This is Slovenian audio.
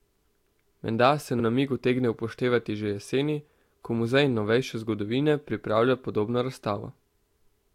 Menda se namig utegne upoštevati že jeseni, ko Muzej novejše zgodovine pripravlja podobno razstavo.